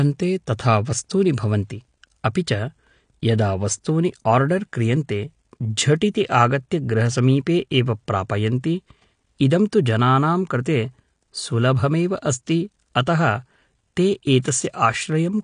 तथा वस्तूनि भवन्ति अपि च यदा वस्तूनि ओर्डर् क्रियन्ते झटिति आगत्य गृहसमीपे एव प्रापयन्ति इदं तु जनानां कृते सुलभमेव अस्ति अतः ते एतस्य आश्रयं